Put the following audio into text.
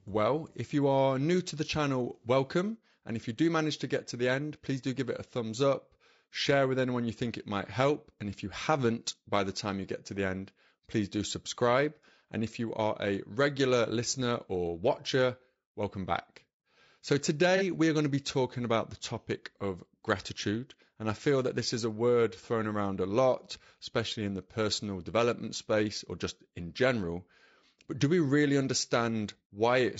well. If you are new to the channel, welcome. And if you do manage to get to the end, please do give it a thumbs up, share with anyone you think it might help. And if you haven't by the time you get to the end, please do subscribe. And if you are a regular listener or watcher, welcome back. So today we are going to be talking about the topic of gratitude. And I feel that this is a word thrown around a lot, especially in the personal development space or just in general. But do we really understand why it's